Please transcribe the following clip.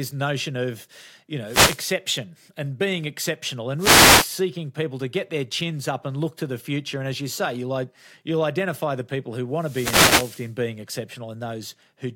notion of you know exception and being exceptional and really seeking people to get their chins up and look to the future. And as you say, you'll you'll identify the people who want to be involved in being exceptional and those who